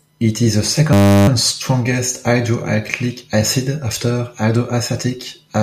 It is the second strongest hydrohalic acid, after hydroastatic